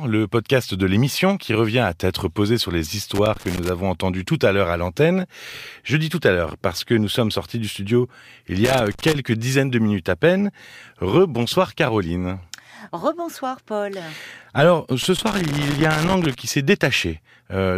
le podcast de l'émission qui revient à être posé sur les histoires que nous avons entendues tout à l'heure à l'antenne. Je dis tout à l'heure parce que nous sommes sortis du studio il y a quelques dizaines de minutes à peine. Rebonsoir Caroline. Rebonsoir Paul. Alors ce soir, il y a un angle qui s'est détaché euh,